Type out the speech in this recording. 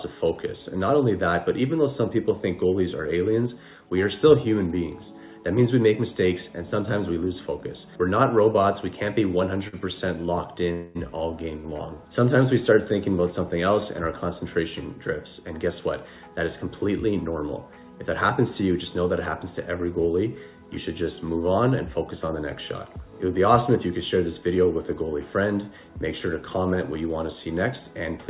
of focus. And not only that, but even though some people think goalies are aliens, we are still human beings. That means we make mistakes and sometimes we lose focus. We're not robots, we can't be 100% locked in all game long. Sometimes we start thinking about something else and our concentration drifts. And guess what? That is completely normal. If that happens to you, just know that it happens to every goalie. You should just move on and focus on the next shot. It would be awesome if you could share this video with a goalie friend. Make sure to comment what you want to see next and